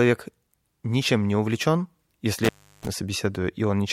человек ничем не увлечен, если собеседую, и он ничем